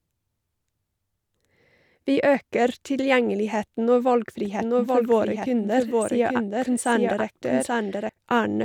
- Vi øker tilgjengeligheten og valgfriheten for våre kunder, sier konserndirektør Arne